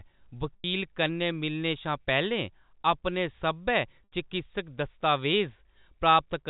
वकील कन्नै मिलने शा पैह्‌‌‌लें अपने सब्भै चकित्सक दस्तावेज़ प्राप्त